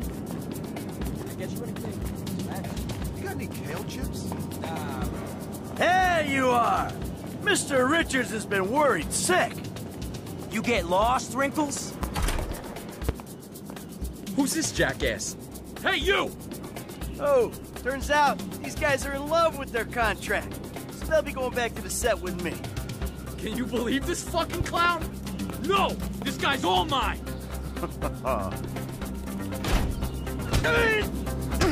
Mr. Richards has been worried sick. You get lost, Wrinkles? Who's this jackass? Hey, you! Oh, turns out these guys are in love with their contract. So they'll be going back to the set with me. Can you believe this fucking clown? No! This guy's all mine!